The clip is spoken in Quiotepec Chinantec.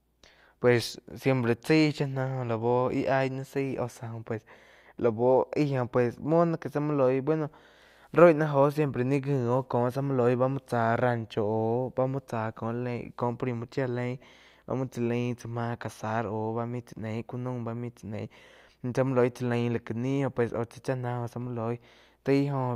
Pues siempre chái shiu náh laú íh ái náh zaí osa óh pues laú aig múo náh que zá muo loig roi náh jóh siempre ní ngi óh cóh siempre mui loi muo tsá rancho aú báh muo tsá có lein cóh primo chía lein bá móu tsálain tsá máh cazar aú bá main tsá neíh ku naum bá main chá neig zá muo loig tzá lain lá ká nih pues lau chá náh zá múo loi taí jo